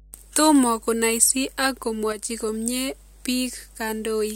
Tomo konaisi ak komwachi komye biik kandoiik